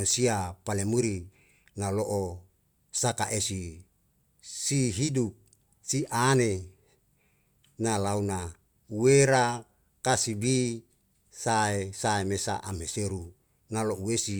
sia palemuri na lo'o saka esi si hidup si ane na lau na wera kasibi sae sae me sa'a meseru na lo'eu si